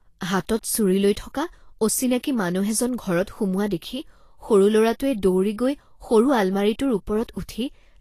হাতত ছুৰী লৈ থকা অচিনাকি মানুহ এজন ঘৰত সোমোৱা দেখি সৰু লৰাটোৱে দৌৰি গৈ সৰু আলমাৰিটোৰ ওপৰত উঠি